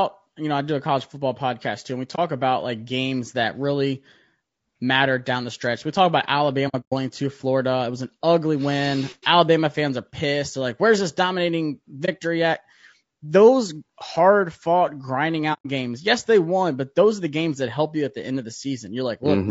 you know I do a college football podcast too, and we talk about like games that really matter down the stretch. We talk about Alabama going to Florida. It was an ugly win. Alabama fans are pissed. They're like, "Where's this dominating victory at?" Those hard fought, grinding out games. Yes, they won, but those are the games that help you at the end of the season. You're like, look, mm-hmm.